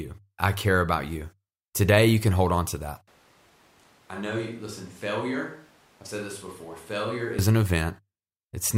you. I care about you." Today, you can hold on to that. I know. You, listen, failure. I've said this before. Failure is an event it's